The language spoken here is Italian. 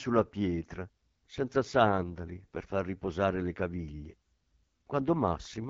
sulla pietra, senza sandali per far riposare le caviglie, quando Massimo